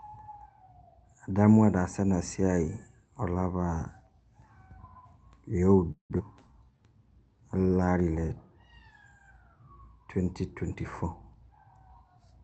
Adamu ataasa enasiai olapa lioudo, eleari le Twenty twenty-four.